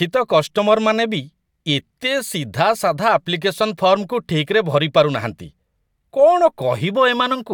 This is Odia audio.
କଷ୍ଟମରମାନେ ବି ଏତେ ସିଧାସାଧା ଆପ୍ଲିକେସନ ଫର୍ମକୁ ଠିକ୍‌ରେ ଭରିପାରୁନାହାନ୍ତି, କ'ଣ କହିବ ଏମାନଙ୍କୁ!